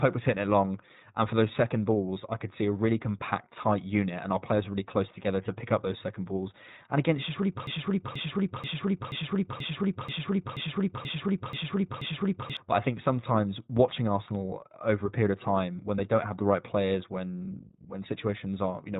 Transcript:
Pope was hitting it long, and for those second balls, I could see a really compact, tight unit, and our players were really close together to pick up those second balls. And again, it's just really pleasing but I think sometimes watching Arsenal over a period of time when they don't have the right players, when when situations are, you know,